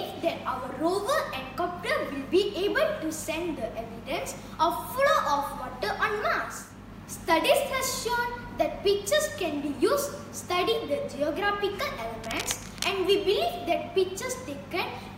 that our rover and copter will be able to send the evidence of flow of water on Mars. Studies have shown that pictures can be used to study the geographical elements and we believe that pictures taken